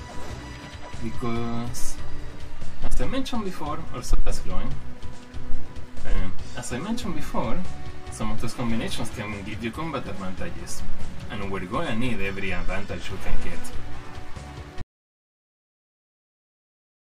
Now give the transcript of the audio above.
Because, as I mentioned before, also that's glowing. Um, as I mentioned before, some of those combinations can give you combat advantages and we're gonna need every advantage we can get.